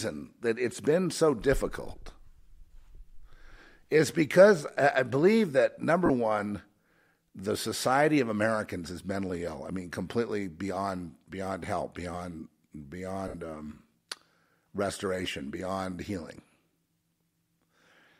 that it's been so difficult is because I believe that number one, the society of Americans is mentally ill. I mean, completely beyond beyond help, beyond beyond um, restoration, beyond healing.